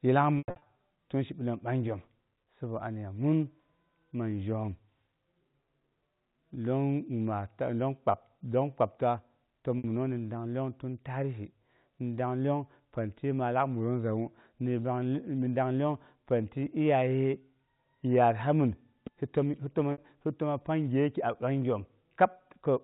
Yillangmal shibilom bagyoom sabo aniya min məi jom lyong kpab təm minu ni dang lyong tun tarihi in dang lyong zawu, ni dang lyong pang ti mal ti mi lau muiyung zawu, ni dang lyong pang tinu gi iyaye yaarha min hi təm hi təm hi təma pang gyeki a bagyoom, kab